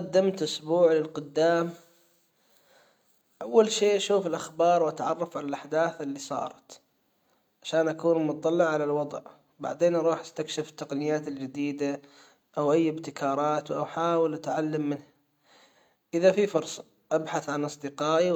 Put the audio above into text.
تقدمت اسبوع للقدام أول شيء اشوف الأخبار وأتعرف على الاحداث اللي صارت عشان أكون مضطلع على الوضع بعدين أروح أستكشف التقنيات الجديدة او اي ابتكارات وأحاول أتعلم منها اذا في فرصة ابحث عن أصدقائي